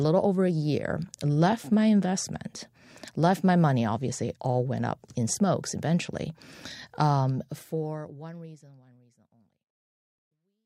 little over a year, left my investment, left my money, obviously, all went up in smokes eventually, um, for one reason, one reason only. We